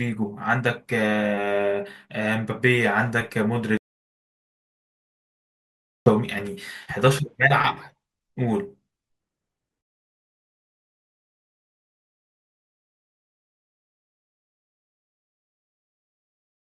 رودريجو عندك آه، آه، مبابي عندك مودريتش تشاومي يعني 11 ملعب قول